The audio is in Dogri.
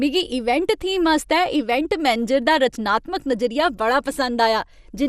मिगी इवेंट थीम आस्तै इवेंट मैनेजर दा रचनात्मक नजरिया बड़ा पसंद आया,